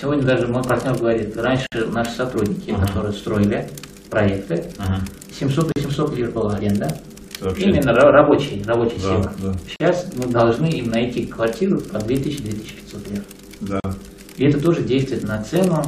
Сегодня даже мой партнер говорит, раньше наши сотрудники, mm которые строили проекты, mm 700 и 700 лир была аренда. Вообще... Именно рабочие, рабочая да, сила. Да. Сейчас мы должны им найти квартиру по 2000-2500 лир. Да. И это тоже действует на цену